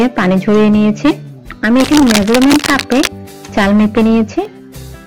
পানি ঝরিয়ে নিয়েছি আমি এখানে মেজারমেন্ট কাপে চাল মেপে নিয়েছি